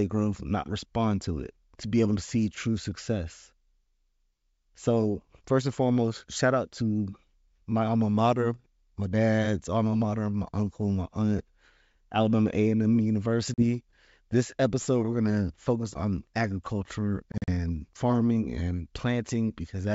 growth, not respond to it, to be able to see true success. So, first and foremost, shout out to my alma mater, my dad's alma mater, my uncle, my aunt, Alabama A&M University. This episode, we're going to focus on agriculture and farming and planting because